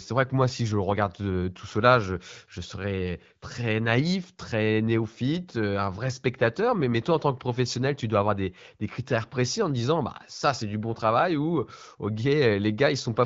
c'est vrai que moi, si je regarde euh, tout cela, je, serais très naïf, très néophyte, un vrai spectateur. Mais, mais toi, en tant que professionnel, tu dois avoir des, des critères précis en disant bah, ça, c'est du bon travail ou ok, les gars, ils sont pas